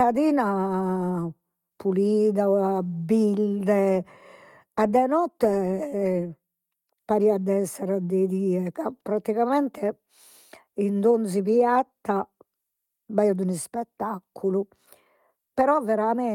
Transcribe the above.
zittadina pulida, birde, a de notte pariat de esser a de die, ca praticamente in donzi piatta b'aiat un'ispettaculu, però veramente